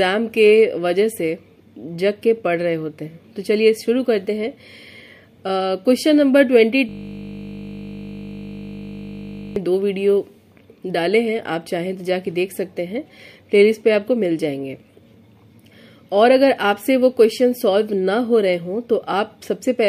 exam के वजह से जग के पढ़ रहे होते हैं तो चलिए शुरू करते हैं क्वेश्चन नंबर ट्वेंटी दो वीडियो डाले हैं आप चाहें तो जाके देख सकते हैं प्लेलिस्ट पे आपको मिल जाएंगे और अगर आपसे वो क्वेश्चन सॉल्व ना हो रहे हों तो आप सबसे